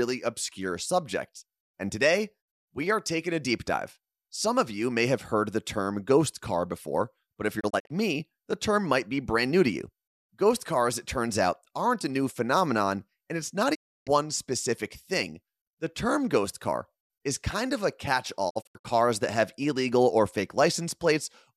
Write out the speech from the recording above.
really obscure subjects. And today, we are taking a deep dive. Some of you may have heard the term ghost car before, but if you're like me, the term might be brand new to you. Ghost cars, it turns out, aren't a new phenomenon, and it's not one specific thing. The term ghost car is kind of a catch all for cars that have illegal or fake license plates,